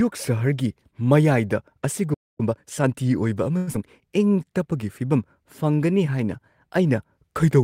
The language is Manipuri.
ꯌꯣꯔꯛ ꯁꯍꯔꯒꯤ ꯃꯌꯥꯏꯗ ꯑꯁꯤꯒꯨꯝꯕ ꯁꯥꯟꯇꯤ ꯑꯣꯏꯕ ꯑꯃꯁꯨꯡ ꯏꯪ ꯇꯞꯄꯒꯤ ꯐꯤꯕꯝ ꯐꯪꯒꯅꯤ ꯍꯥꯏꯅ ꯑꯩꯅ